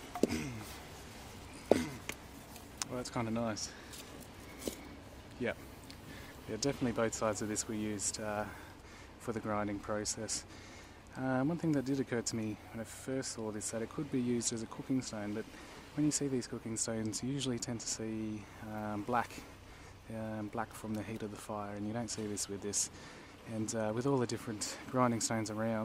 well, that's kind of nice. Yeah. Yeah, definitely both sides of this were used uh, for the grinding process. Uh, one thing that did occur to me when I first saw this that it could be used as a cooking stone, but when you see these cooking stones, you usually tend to see um, black, um, black from the heat of the fire, and you don't see this with this. And uh, with all the different grinding stones around,